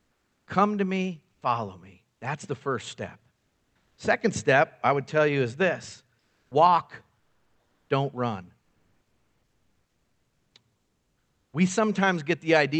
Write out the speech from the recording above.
Come to me, follow me. That's the first step. Second step I would tell you is this walk, don't run. We sometimes get the idea